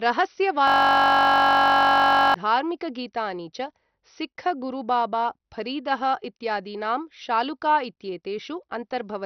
रहस्यवादीनां धार्मिकगीतानि च सिक्ख गुरुबाबा फ़रीदः इत्यादीनां शालूका इत्येतेषु अन्तर्भवन्ति।